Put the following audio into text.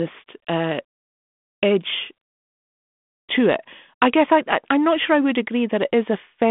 uh, edge to it. I guess I, I, am not sure I would agree that it is a